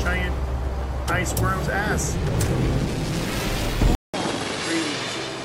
giant ice worm's ass. breathe,